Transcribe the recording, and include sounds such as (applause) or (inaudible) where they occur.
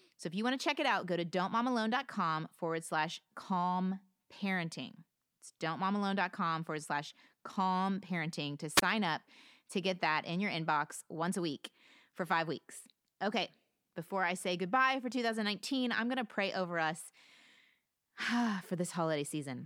So if you want to check it out, go to don'tmomalone.com forward slash calm parenting. It's don'tmomalone.com forward slash calm parenting to sign up to get that in your inbox once a week for five weeks. Okay, before I say goodbye for 2019, I'm going to pray over us (sighs) for this holiday season.